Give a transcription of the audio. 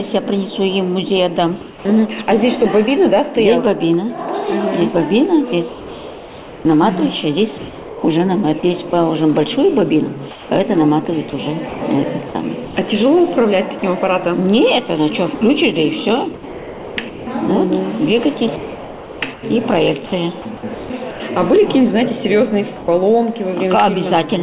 я принесу ей, в музей, отдам. Угу. А здесь что, бобина, да, стояла? Здесь бобина. Угу. Здесь бобина, здесь наматывающая, угу. здесь уже наматывает. Здесь положим большую бобину, а это наматывает уже на этот самый. А тяжело управлять таким аппаратом? Нет, это ну что, включишь, да и все. Вот, двигатель и проекция. А были какие-нибудь, знаете, серьезные поломки во время? Обязательно,